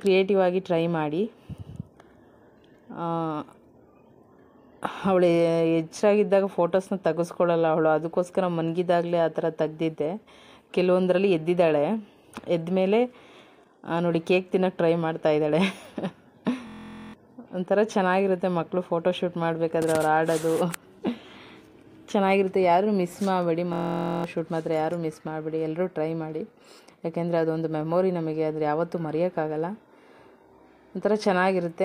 creative ಆಗಿ try ಮಾಡಿ ಅವಳು ಹೆಚ್ಚಾಗಿದ್ದಾಗ ಫೋಟೋಸ್ನ ತೆಗೆಸ್ಕೊಳ್ಳಲ್ಲ ಅವಳು ಅದಕ್ಕೋಸ್ಕರ ಮನ್ಗಿದ್ದಾಗಲೇ ಆ ಥರ ತೆಗ್ದಿದ್ದೆ ಕೆಲವೊಂದರಲ್ಲಿ ಎದ್ದಿದ್ದಾಳೆ ಎದ್ದ ಮೇಲೆ ನೋಡಿ ಕೇಕ್ ತಿನ್ನೋಕ್ಕೆ ಟ್ರೈ ಮಾಡ್ತಾ ಇದ್ದಾಳೆ ಒಂಥರ ಚೆನ್ನಾಗಿರುತ್ತೆ ಮಕ್ಕಳು ಫೋಟೋ ಶೂಟ್ ಮಾಡಬೇಕಾದ್ರೆ ಅವ್ರು ಆಡೋದು ಚೆನ್ನಾಗಿರುತ್ತೆ ಯಾರೂ ಮಿಸ್ ಮಾಡಬೇಡಿ ಫೋಟೋಶೂಟ್ ಮಾತ್ರ ಯಾರೂ ಮಿಸ್ ಮಾಡಬೇಡಿ ಎಲ್ಲರೂ ಟ್ರೈ ಮಾಡಿ ಯಾಕೆಂದರೆ ಅದೊಂದು ಮೆಮೊರಿ ನಮಗೆ ಅದ್ರ ಯಾವತ್ತೂ ಮರೆಯೋಕ್ಕಾಗಲ್ಲ ಒಂಥರ ಚೆನ್ನಾಗಿರುತ್ತೆ